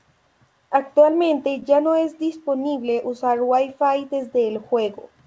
Actualmente ya no es disponible usar Wi-Fi desde el juego.